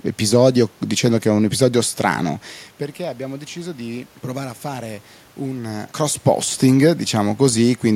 episodio dicendo che è un episodio strano perché abbiamo deciso di provare a fare un cross posting diciamo così